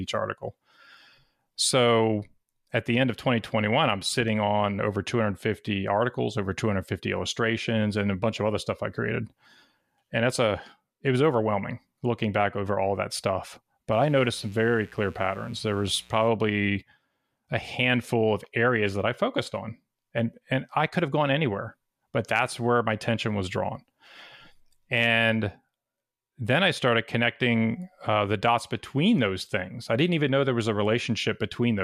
each article. So at the end of 2021, I'm sitting on over 250 articles, over 250 illustrations, and a bunch of other stuff I created. And that's a, it was overwhelming looking back over all that stuff. But I noticed some very clear patterns. There was probably a handful of areas that I focused on, and and I could have gone anywhere, but that's where my attention was drawn. And then I started connecting uh, the dots between those things. I didn't even know there was a relationship between